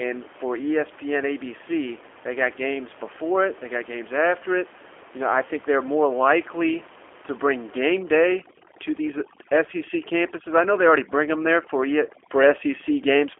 and for ESPN ABC they got games before it they got games after it you know I think they're more likely to bring game day to these SEC campuses. I know they already bring them there for for SEC games,